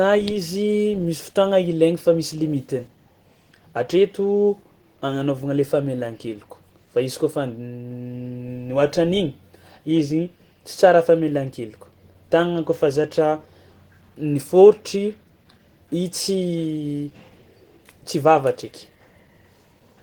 aminahy izy misy fotoagna ilaigny fa misy limitiny, hatreto agnanaovagna le famelan-keloko fa izy kaofa nihoatra an'igny izy igny tsy tsara famelan-keloka tàgnana kaofa zatra nifôritry i tsy tsy vavatreky.